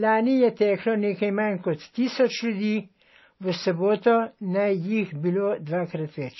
Lani je teklo nekaj manj kot tisoč ljudi, v soboto naj jih bilo dvakrat več.